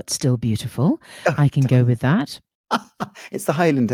still beautiful. Oh, I can go with that it's the Highland air,